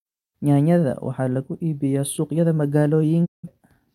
Yaanyada waxaa lagu iibiyaa suuqyada magaalooyinka.